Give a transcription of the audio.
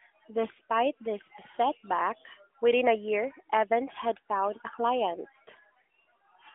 Despite this setback, within a year Evans had found a client.